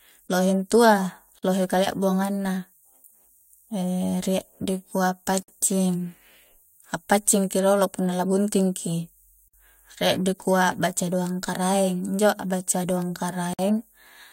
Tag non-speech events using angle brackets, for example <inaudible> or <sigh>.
lohe intua, lohe kalia buangang na <hesitation> rie dikua paccing, a'paccing ki rolo punna la bunting ki rie di kua baca doang karaeng injo a'baca doang karaeng